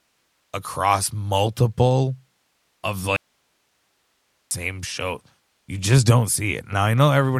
across multiple of like same show. You just don't see it. Now I know everybody